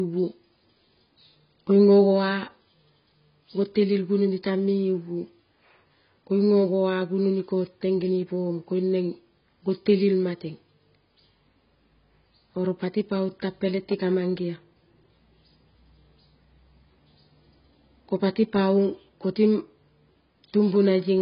nogoa gontelil gunoni me-e tan euon koin nogo a gunoni konten genepomo gontelil maten. Oro ti paon tang pelen tika mangeon, koti paon ko tumbunaie